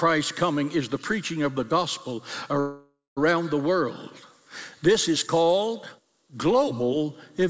Christ's coming is the preaching of the gospel around the world. This is called global